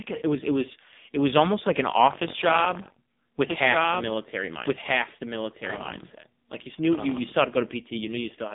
like a, it was it was it was almost like an office job with half the military mindset. Um, like you knew you, you still had to go to PT, you knew you still had